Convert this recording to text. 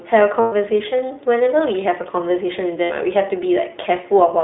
had a conversation whenever we have a conversation with them [right] we have to be like careful of what